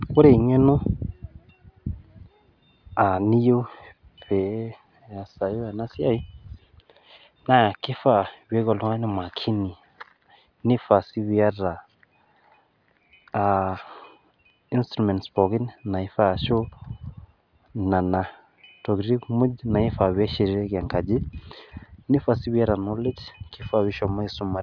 Ore eng'eno niyieu pee eyasai pee esiai ena siai nee kifaa pee eyaku oltung'ani makini naifaa naifaa sii niataa instruments naiyieuni ashu Nena tokitin pookin [naifaa pee eshetieki enkaji mifaa piata knowledge kifaa pee ehomo aisumare